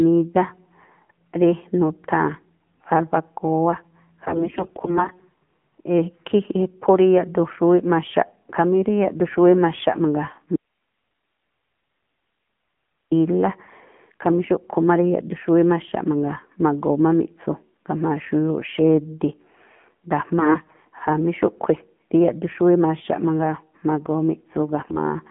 komídá rí nutháa̱n barbakóá, jamí xúꞌkhui̱ má ekhí iphú yaꞌduxúwíꞌ maxaꞌ. Khamí rí yaꞌduxúwíꞌ maxaꞌ mangaa, xtílá. Khamí xúꞌkhui̱ má rí yaꞌduxúwíꞌ maxaꞌ mangaa, ma̱goo má mi̱ꞌtsu ga̱jma̱a xuyuuꞌ xedi̱ ga̱jma̱a. Jamí xúꞌkhui̱ rí yaꞌduxúwíꞌ maxaꞌ mangaa, ma̱goo mi̱ꞌtsu ga̱jma̱a